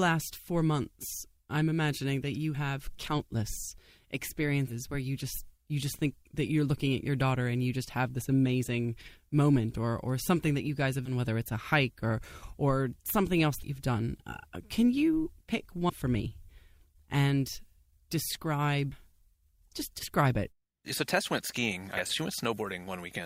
last 4 months, I'm imagining that you have countless experiences where you just you just think that you're looking at your daughter and you just have this amazing moment or or something that you guys have whether it's a hike or or something else that you've done uh, can you pick one for me and describe just describe it so tess went skiing i guess she went snowboarding one weekend